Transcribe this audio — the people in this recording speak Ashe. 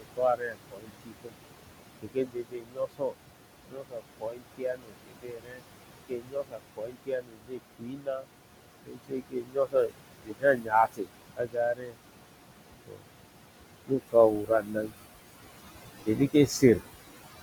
ochu a akpɔɔh eti chom keke jee nyosho nyosho kpɔɔh eta hano kebe rehh keshe nyosho a kpoɔh etihamo kebe tui inaah ke shike nyosho kebe gehi anyate aka areeh nu ochu a wura anary ke bike ser,